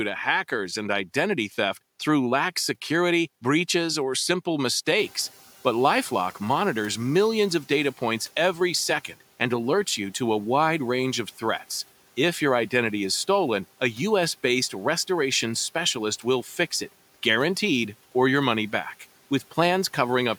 to hackers and identity theft through lax security, breaches, or simple mistakes. But Lifelock monitors millions of data points every second and alerts you to a wide range of threats if your identity is stolen, a U.S. based restoration specialist will fix it, guaranteed, or your money back, with plans covering up